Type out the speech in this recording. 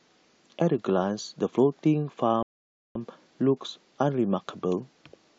at A glance the floating farm looks unremarkable